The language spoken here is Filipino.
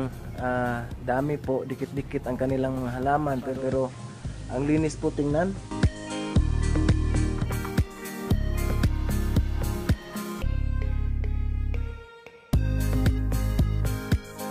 uh, dami po dikit-dikit ang kanilang mga halaman pero ang linis po tingnan